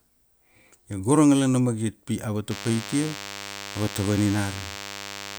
Ia go ra ngalana magit pi aveta paitia aveta vaninara.